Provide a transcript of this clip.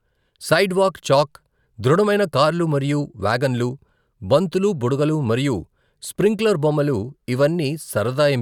sidewalk chalk, దృఢమైన కార్లు మరియు వ్యాగన్లు, బంతులు, బుడగలు మరియు స్ప్రింక్లర్ బొమ్మలు ఇవన్నీ సరదా